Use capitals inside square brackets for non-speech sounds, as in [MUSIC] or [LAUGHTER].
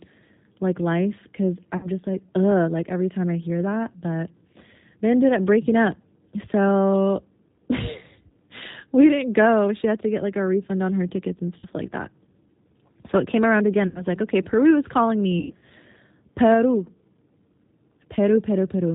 like life because I'm just like, ugh, like every time I hear that. But they ended up breaking up. So [LAUGHS] we didn't go. She had to get like a refund on her tickets and stuff like that. So it came around again. like, okay, Peru is calling me. Peru. Peru, Peru, Peru.